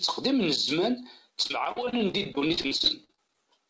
tteqdim n zzman ttemɛawanen di ddunit-nsen.